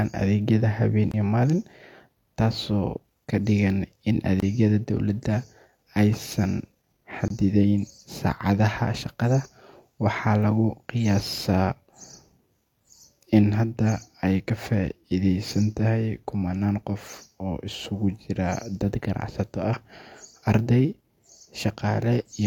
adeegyada habeen iyo maalin, taas oo ka dhigan in adeegyada dowladda aysan xadidnayn saacadaha shaqada. Waxaa lagu qiyaasaa in hadda ay ka faa'iideystaan kumanaan qof oo isugu jira dad ganacsato ah, arday, shaqaale iyo